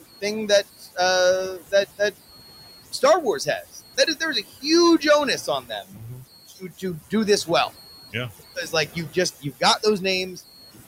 thing that uh that that Star Wars has. That is, there's a huge onus on them. Mm-hmm to to do this well. Yeah. Because like you've just you've got those names, you've